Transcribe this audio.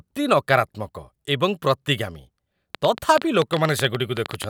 ଅତି ନକାରାତ୍ମକ ଏବଂ ପ୍ରତିଗାମୀ, ତଥାପି ଲୋକମାନେ ସେଗୁଡ଼ିକୁ ଦେଖୁଛନ୍ତି।